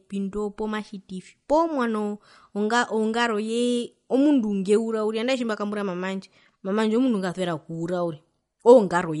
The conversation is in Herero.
nepindoo poo matjitivi poo mwano onga ongaroye omundu ngeura uriri poo po tjimbakambura mama wandje mama wandje omundu ngwasuvera okuura uriri oongaroye